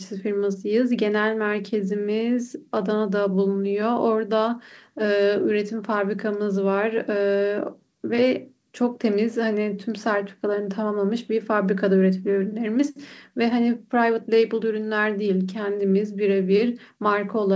firmasıyız. Genel merkezimiz Adana'da bulunuyor. Orada e, üretim fabrikamız var E, ve çok temiz hani tüm sertifikalarını tamamlamış bir fabrikada üretiliyor ürünlerimiz. Ve hani private label ürünler değil kendimiz birebir marka